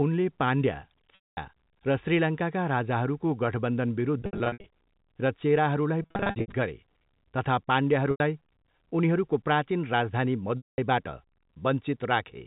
उनले पाण्ड्य, र श्रीलङ्काका राजाहरूको गठबन्धनविरुद्ध लडे र चेराहरूलाई पराजित गरे तथा पाण्ड्याहरूलाई उनीहरूको प्राचीन राजधानी मदुराईबाट बञ्चित राखे।